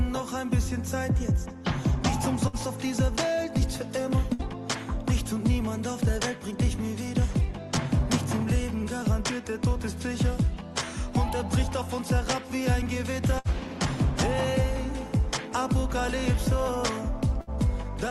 noch ein bisschen Zeit jetzt. Nichts umsonst auf dieser Welt, nichts für immer. Nichts und niemand auf der Welt bringt dich mir wieder. Nichts im Leben garantiert, der Tod ist sicher. Und er bricht auf uns herab wie ein Gewitter. Hey, Apokalypse. Da